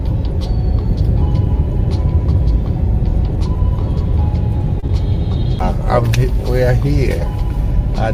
I'm, we're here at